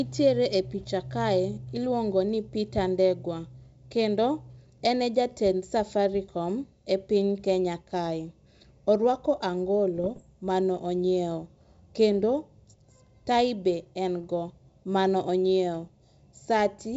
nitiere e picha kae iluongo ni peter ndegwa kendo ene jatend safarikom e piny kenya kae . Orwako angolo mano onyiewo kendo tai be en go manonyiewo . Sati